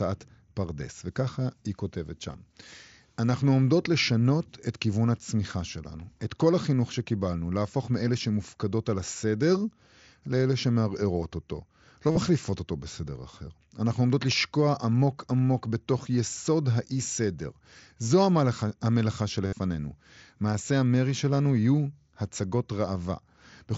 פרדס, וככה היא כותבת שם. אנחנו עומדות לשנות את כיוון הצמיחה שלנו, את כל החינוך שקיבלנו, להפוך מאלה שמופקדות על הסדר לאלה שמערערות אותו, לא מחליפות אותו בסדר אחר. אנחנו עומדות לשקוע עמוק עמוק בתוך יסוד האי-סדר. זו המלאכה, המלאכה שלפנינו. מעשי המרי שלנו יהיו הצגות ראווה.